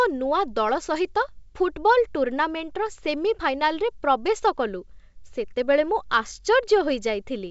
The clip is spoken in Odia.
ନୂଆ ଦଳ ସହିତ ଫୁଟ୍‌ବଲ୍ ଟୁର୍ଣ୍ଣାମେଣ୍ଟର ସେମିଫାଇନାଲ୍‌ରେ ପ୍ରବେଶ କଲୁ, ସେତେବେଳେ ମୁଁ ଆଶ୍ଚର୍ଯ୍ୟ ହୋଇଯାଇଥିଲି।